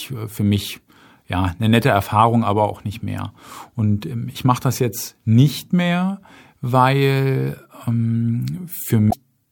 äh, für mich ja, eine nette Erfahrung, aber auch nicht mehr. Und ähm, ich mache das jetzt nicht mehr, weil ähm, für mich